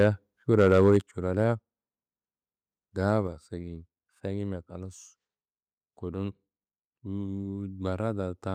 deyia, šuwurra da woli culoria daaba sengimi, sengimia halas kudum buwuwut barada